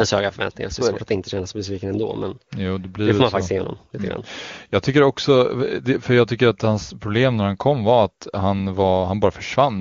så höga förväntningar, så det är svårt att inte känna sig besviken ändå. Men jo, det, det, får man så. faktiskt honom, lite grann. Mm. Jag tycker också, för jag tycker att hans problem när han kom var att han, var, han bara försvann